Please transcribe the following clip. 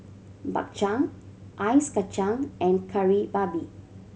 Bak Chang ice kacang and Kari Babi